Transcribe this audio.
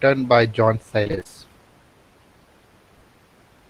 written by John Sayles.